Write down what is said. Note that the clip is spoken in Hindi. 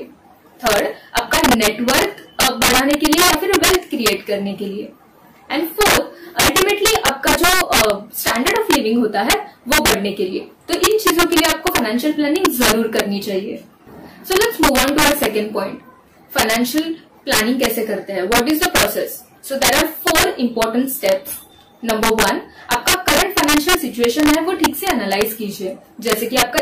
थर्ड आपका नेटवर्क बढ़ाने के लिए या फिर वेल्थ क्रिएट करने के लिए एंड फोर्थ अल्टीमेटली आपका जो स्टैंडर्ड ऑफ लिविंग होता है वो बढ़ने के लिए तो इन चीजों के लिए आपको फाइनेंशियल प्लानिंग जरूर करनी चाहिए so let's move on to our second point financial planning कैसे करते हैं what is the process so there are four important step number one आपका करंट फाइनेंशियल सिचुएशन है वो ठीक से एनालाइज कीजिए जैसे कि आपका